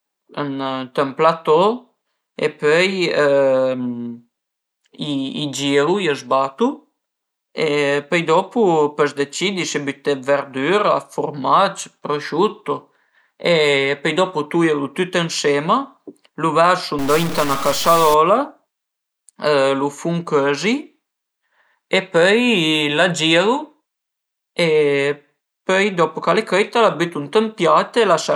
ën platò e pöi i giru, i zbatu e pöi dopu pös decidi se büté dë verdüra, furmac, prosciutto e pöi dopo tuiru tüt ënsema, lu versu ëndrinta 'na casarola, lu fun cözi e pöi la gira e pöi dopu ch'al e cöita la bütu ënt ün piat e la